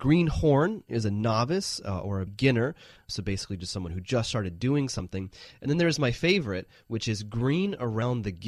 green horn is a novice uh, or a beginner, so basically just someone who just started doing something. And then there's my favorite, which is green around the